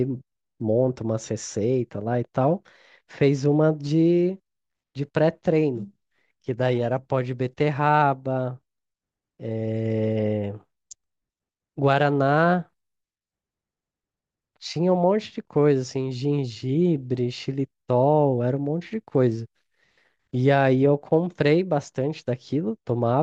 ele monta uma receita lá e tal, fez uma de de pré-treino, que daí era pó de beterraba, é, guaraná Tinha um monte de coisa, assim, gengibre, xilitol, era um monte de coisa. E aí eu comprei bastante daquilo, tomava.